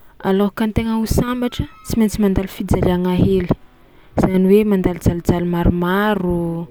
alôhaka an-tegna ho sambatra tsy maintsy mandalo fijaliagna hely zany hoe mandalo jalijaly maromaro